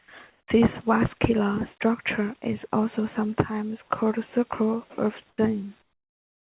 This vascular structure is also sometimes called "circle of Zinn".